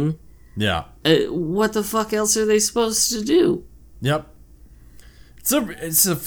Yeah. Uh, what the fuck else are they supposed to do? Yep. It's a it's a